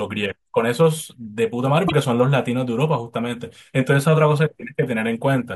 los griegos. Con esos de puta madre porque son los latinos de Europa, justamente. Entonces, otra cosa que tienes que tener en cuenta,